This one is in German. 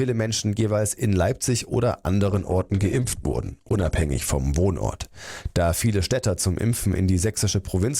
viele Menschen jeweils in Leipzig oder anderen Orten geimpft wurden, unabhängig vom Wohnort. Da viele Städter zum Impfen in die sächsische Provinz